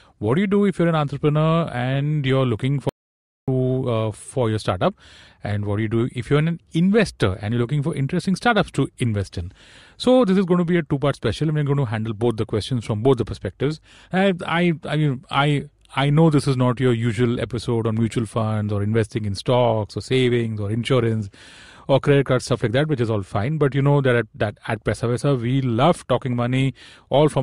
What do you do if you're an entrepreneur and you're looking for to uh, for your startup? And what do you do if you're an investor and you're looking for interesting startups to invest in? So this is going to be a two-part special, and we're going to handle both the questions from both the perspectives. And I, I mean, I I know this is not your usual episode on mutual funds or investing in stocks or savings or insurance or credit card stuff like that, which is all fine. But you know that at, that at Paisa Vaisa we love talking money, all forms